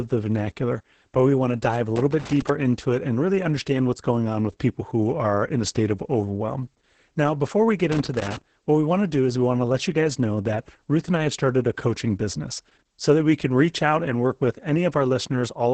of the vernacular but we want to dive a little bit deeper into it and really understand what's going on with people who are in a state of overwhelm. Now, before we get into that, what we want to do is we want to let you guys know that Ruth and I have started a coaching business so that we can reach out and work with any of our listeners all